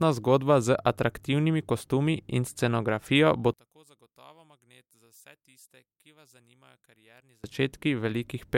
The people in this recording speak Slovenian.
zgodba z atraktivnimi kostumi in scenografijo bo tako zagotovo magnet za vse tiste, ki vas zanimajo karierni začetki velikih